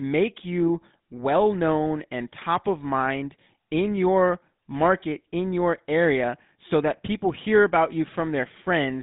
make you well known and top of mind in your market in your area so that people hear about you from their friends